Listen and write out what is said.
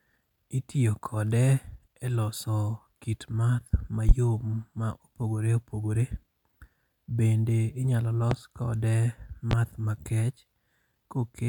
Itiyo kode e loso kit math mayom ma opogore opogore. Bende inyalo los kode math makech ka